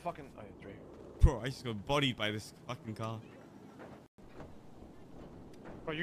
fucking. Oh, yeah, Bro, I just got bodied by this fucking car. Bro, you're